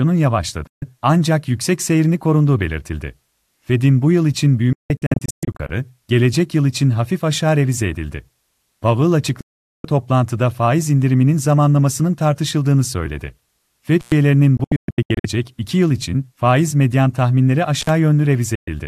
yavaşladığı ancak yüksek seyrini korunduğu belirtildi. Fed'in bu yıl için büyüme beklentisi yukarı, gelecek yıl için hafif aşağı revize edildi. Powell açıklamasında toplantıda faiz indiriminin zamanlamasının tartışıldığını söyledi. FED üyelerinin bu yıl ve gelecek 2 yıl için faiz medyan tahminleri aşağı yönlü revize edildi.